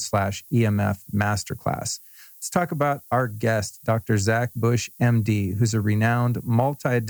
slash EMF masterclass. Let's talk about our guest, Dr. Zach Bush, MD, who's a renowned multidisciplinary